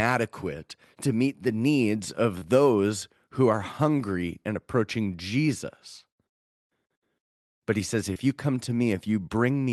inadequate to meet the needs of those who are hungry and approaching Jesus. But he says, if you come to me, if you bring me